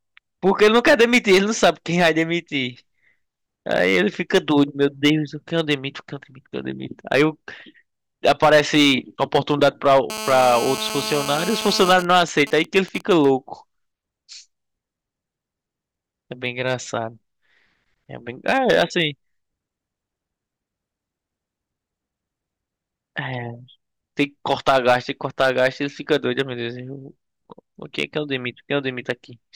porque ele não quer demitir, ele não sabe quem vai demitir. Aí ele fica doido, meu Deus, quem eu demito, quem eu demito, quem eu demito. Aí o- aparece oportunidade para para outros funcionários, os funcionários não aceitam, aí que ele fica louco. É bem engraçado. É bem. É, assim. é, tem que cortar gasto, tem que cortar gasto, ele fica doido, meu Deus. Eu, o que é que eu demito? Quem eu demito aqui?